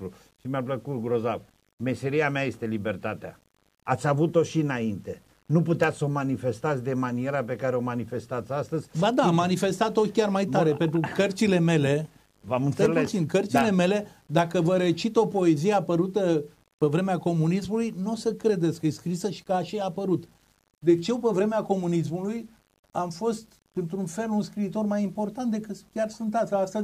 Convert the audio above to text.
Și mi-a plăcut grozav. Meseria mea este libertatea. Ați avut-o și înainte nu puteați să o manifestați de maniera pe care o manifestați astăzi. Ba da, am manifestat-o chiar mai tare, ba... pentru cărțile mele, V-am înțeles. puțin, cărțile da. mele, dacă vă recit o poezie apărută pe vremea comunismului, nu o să credeți că e scrisă și că așa a apărut. Deci eu pe vremea comunismului am fost într-un fel un scriitor mai important decât chiar sunt azi. Astăzi